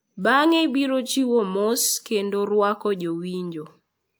Bang’e biro chiwo mos kendo rwako jowinjo.